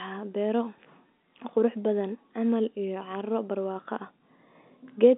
beera qurux badan camal it cro barwaqa aah , keetga